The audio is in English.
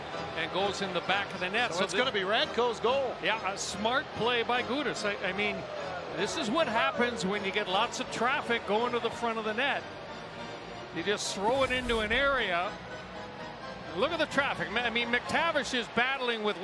and goes in the back of the net. So, so it's going to be Radko's goal. Yeah, a smart play by Gudas. I, I, mean, this is what happens when you get lots of traffic going to the front of the net. You just throw it into an area. Look at the traffic. I mean, McTavish is battling with